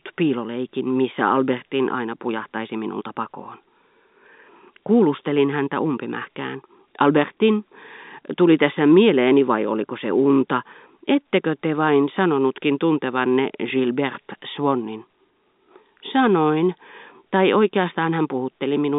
piiloleikin, missä Albertin aina pujahtaisi minulta pakoon. Kuulustelin häntä umpimähkään. Albertin, tuli tässä mieleeni vai oliko se unta, ettekö te vain sanonutkin tuntevanne Gilbert Swannin? Sanoin, tai oikeastaan hän puhutteli minua